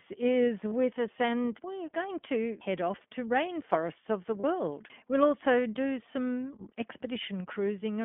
is with us, and we're going to head off to rainforests of the world. We'll also do some expedition cruising